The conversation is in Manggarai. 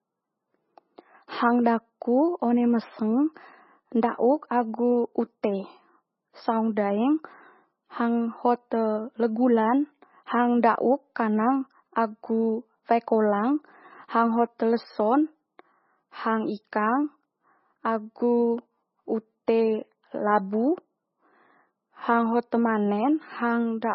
Hang daku one meseng nda'uk agu ute saung daeng hang hot le gula'n hang nda'uk kanang agu wae kolang. Hang hot leso'n hang ikang agu ute labu. Hang hot te mane'n, hang